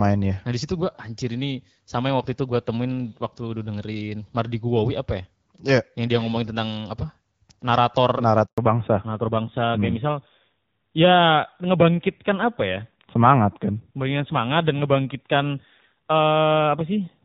main ya nah di situ gue anjir ini sama yang waktu itu gue temuin waktu udah dengerin Mardi Guwawi apa ya yeah. yang dia ngomongin tentang apa narator narator bangsa narator bangsa hmm. kayak misal ya ngebangkitkan apa ya semangat kan ngebangkitkan semangat dan ngebangkitkan uh, apa sih